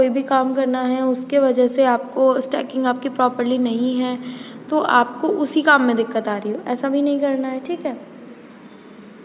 कोई भी काम करना है उसके वजह से आपको स्टैकिंग आपकी प्रॉपरली नहीं है तो आपको उसी काम में दिक्कत आ रही हो ऐसा भी नहीं करना है ठीक है